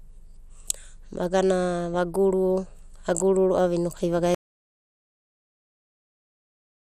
vagana a guru ro'ava inoku ai vagaeg